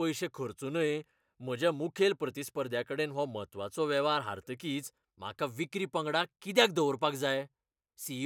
पयशे खर्चूनय म्हज्या मुखेल प्रतिस्पर्ध्याकडेन हो म्हत्वाचो वेव्हार हारतकीच म्हाका विक्री पंगडाक कित्याक दवरपाक जाय?, सी. ई.